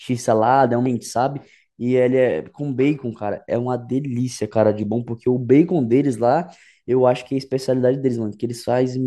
x-salada, é um diferente, sabe? E ele é com bacon, cara. É uma delícia, cara, de bom, porque o bacon deles lá, eu acho que é a especialidade deles, mano, que eles fazem